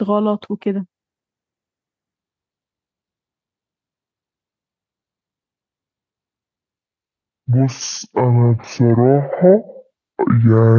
غلط وكده بص أنا بصراحة